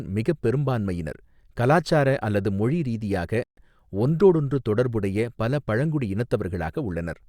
மிகப் பெரும்பான்மையினர் கலாச்சார அல்லது மொழி ரீதியாக ஒன்றோடொன்று தொடர்புடைய பல பழங்குடி இனத்தவர்களாக உள்ளனர்.